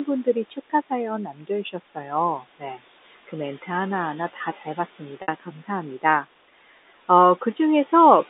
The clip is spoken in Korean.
분들이 축하 사연 남겨주셨어요. 네. 그 멘트 하나하나 다 잘 봤습니다. 감사합니다. 어, 그 중에서